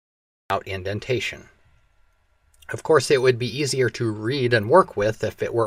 without indentation. Of course, it would be easier to read and work with if it were